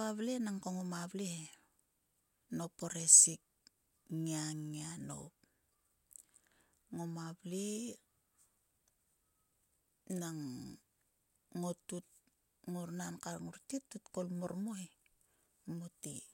vavle he, nop o resik nngia nngia nop! Ngoma vle nang ngot kut ngot kut nan kar ngor tet kut kol mor mo he mote